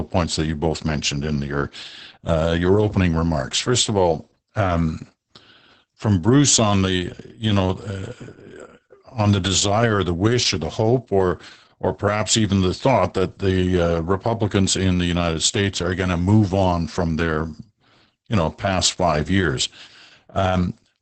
of points that you both mentioned in your uh, your opening remarks. First of all, um, from Bruce on the you know uh, on the desire, the wish, or the hope, or or perhaps even the thought that the uh, Republicans in the United States are going to move on from their, you know, past five years. Um,